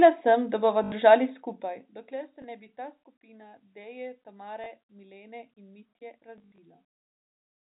sem, da bova držali skupaj, dokler se ne bi ta skupina Deje, Tamare, Milene in Mitje razbila.